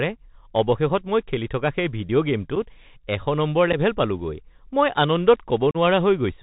পাৰে? অৱশেষত মই খেলি থকা সেই ভিডিঅ' গে'মটোত ১০০ নম্বৰ লেভেল পালোগৈ! মই আনন্দত ক'ব নোৱাৰা হৈ গৈছো। (জেনেৰেল